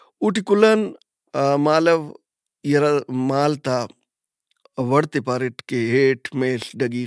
اوٹی کل ان مالَو ای ہرامالت آ وڑت ئے پاریٹ کہ ہیٹ، میڷ، ڈھگی،